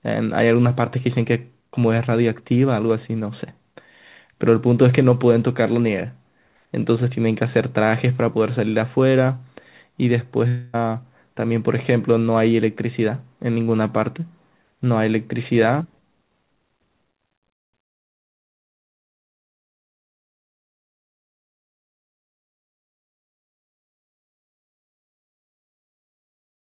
En- hay algunas partes que dicen que como es radiactiva, algo así, no sé. Pero el punto es que no pueden tocar la nieve. Entonces tienen que hacer trajes para poder salir afuera. Y después ya también, por ejemplo, no hay electricidad en ninguna parte. No hay electricidad.